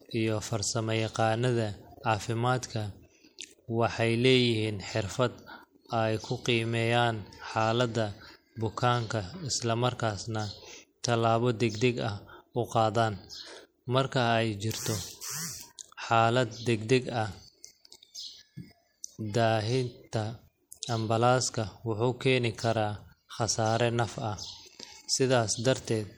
iyo farsamayaqaannada caafimaadka waxay leeyihiin xirfad ay ku qiimeeyaan xaaladda bukaanka isla markaasna tallaabo degdeg ah u qaadaan. Marka ay jirto xaalad degdeg ah, daahitaanka ambalaaska wuxuu keeni karaa khasaare naf ah. Sidaas darteed,